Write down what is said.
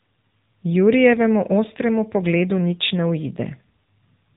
Jurijevemu ostremu pogledu nič ne uide.